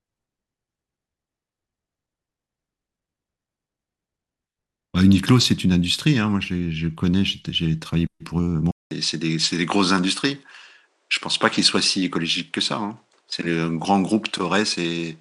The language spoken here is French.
Bah, Uniqlo, c'est une industrie. hein. Moi, j'ai- je connais, j'ai j'ai travaillé pour eux. Bon, c'est c'est des, c'est des grosses industries. Je pense pas qu'il soit si écologique que ça. hein. C'est le grand groupe Toray, c'est